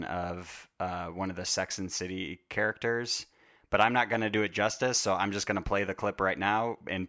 of uh, one of the Sex and City characters. But I'm not going to do it justice, so I'm just going to play the clip right now in